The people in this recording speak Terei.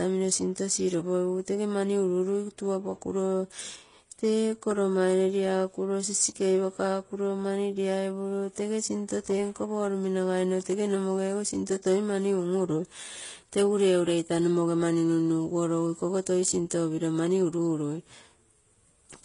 itamino sinto siropogigu tege mani un urui tuopakuro tee kovo maire liakuro sisikeipakuro ani uaipuro tege sinto tenko parui nagaimo tese nomoge ogo sinto toimani un urui. Tegu lee ureita nomoge mani numnumguo rosu ikoge toi sinto upiro mani uru urui.